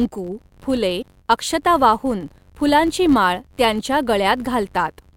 कुंकू, फुले, अक्षता वाहून फुलांची माळ त्यांच्या गळ्यात घालतात.